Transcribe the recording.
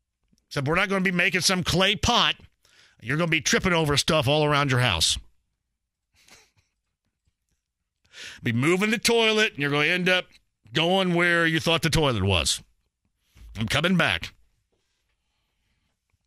Except we're not going to be making some clay pot. You're going to be tripping over stuff all around your house. be moving the toilet, and you're going to end up going where you thought the toilet was. I'm coming back.